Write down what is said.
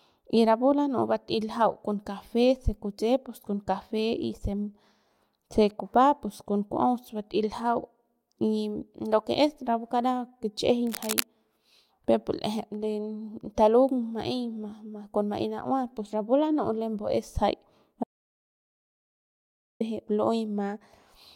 y rapu lanu'u bat'ey ljau con café se putse pus con café y se mu y se kupa pus con ku'os bat'ey ljau y lo que es rapu kara kich'ijiñ jay peuk pu l'eje de talung ma'ey con ma ma con ma'ey na'ua pus rapu lanu'u lembue es mbeje lu'uey ma